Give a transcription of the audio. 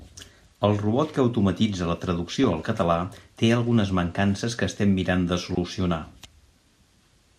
El robot que automatitza la traducció al català té algunes mancances que estem mirant de solucionar.